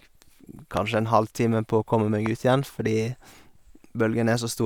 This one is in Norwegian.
kanskje en halvtime på å komme meg ut igjen fordi bølgene er så